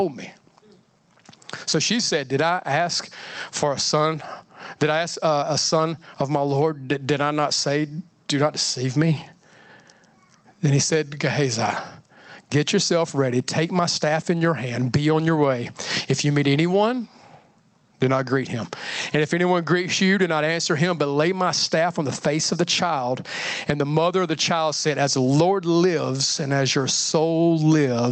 told me. So she said, Did I ask for a son? Did I ask uh, a son of my Lord? Did, did I not say, Do not deceive me? Then he said to Gehazi, Get yourself ready, take my staff in your hand, be on your way. If you meet anyone, do not greet him. And if anyone greets you, do not answer him, but lay my staff on the face of the child. And the mother of the child said, As the Lord lives and as your soul lives,